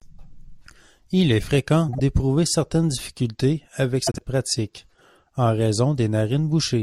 Il est fréquent d'éprouver certaines difficultés avec cette pratique, en raison des narines bouchées.